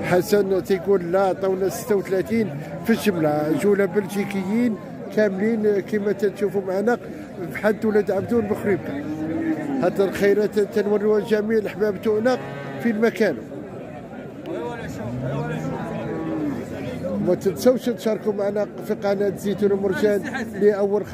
حسن تيقول لا عطاونا 36 في الجمله جوله بلجيكيين كاملين كما تشوفوا معنا بحد ولاد عبدون بخريبكا هاد الخيرات تنولوا جميع الحباب تؤنا في المكان ما تنسوش تشاركوا معنا في قناة زيتون المرجان لأول